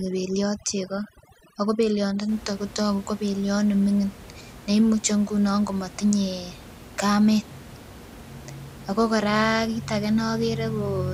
beliot chego ako beliondo niton kotogu ko beliot neming'in neimuchi ngunon komotinye kamet ako kora kit ake nokere